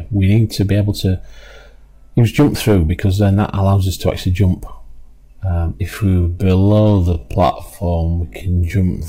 we need to be able to use jump through because then that allows us to actually jump. Um, if we were below the platform, we can jump